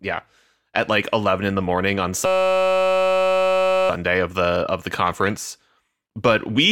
yeah at like 11 in the morning on sunday of the of the conference but we